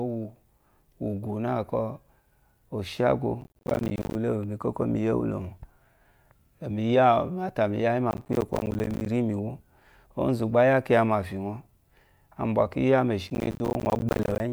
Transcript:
uwu ugu na ko shago gba me yiwule mi ya matani yayima mu kuye kɔlele ozu gba ayakiya mafinyɔ abwa kiya iya ma eshi ngɔ eduwa ekeyi ngɔ gbelewe